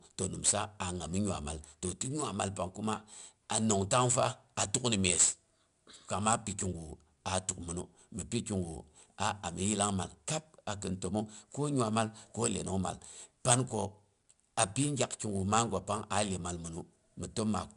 to nimsa a ami nuwayimal to ti nuwaiyimal pang kuma a nongtangfa a tuk ni mess. kang ma pi kigu a tuk minnu mi pi ki gu a ami yillangmal kab. Akhin tommong ko nuwaiyimal ko lenongmal pan ko api gyak kigu ma gwa pang a lemal mhinu mhi, ma